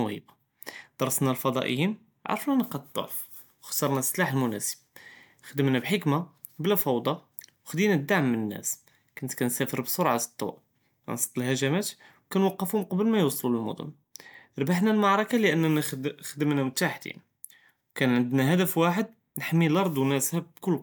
מוהבה, דרסנא אלפצא'ין ערפנא נקאק אלדעף, ואחתרנא אלסלאח אלמונאסב, חדמנא בחכמה בלא פوضא וחדינה אלדעמ אלמונאסב, קנת קינסאפר בסרעה אלד'וא, קינסד אלהג'מאת וכנוקפם קבל מא יוסלו ללמדין, רבחנא אלמעארקה לאננה חדמנא מתאחדין קאנ ענדנה הדף ואחד נחדמו אלארד וناسהא בבכל